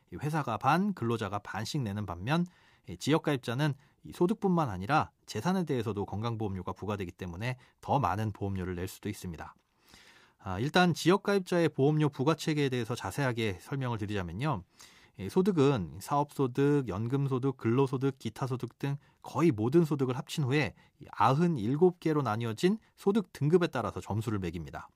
회사가 반, 근로자가 반씩 내는 반면 지역가입자는 소득뿐만 아니라 재산에 대해서도 건강보험료가 부과되기 때문에 더 많은 보험료를 낼 수도 있습니다. 아, 일단 지역가입자의 보험료 부과 체계에 대해서 자세하게 설명을 드리자면요. 소득은 사업소득, 연금소득, 근로소득, 기타소득 등 거의 모든 소득을 합친 후에 97개로 나뉘어진 소득 등급에 따라서 점수를 매깁니다.